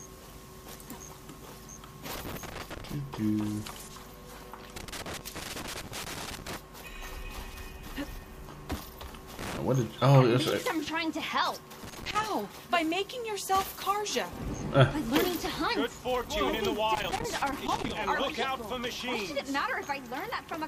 Now what did? Oh, that's right. I'm trying to help. How? By making yourself Carja. Uh. By learning to hunt. Good fortune well, in the wild. Defend our home. And our look people. out for machines. Why should it matter if I learn that from a